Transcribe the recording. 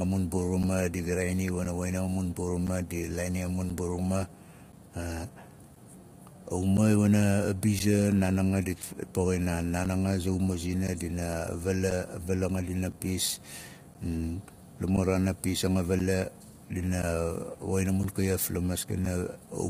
a mun mburuma di viraai nia wana woxin a mun mburuma di laainim a mun mburuna a wuma wiana biza naan nanga f dit poxin naan naan nanga a za uma zina. Dina vala vala anga dina pis la muraana pizang a vala dina a woxin a mun kaef la maskana a-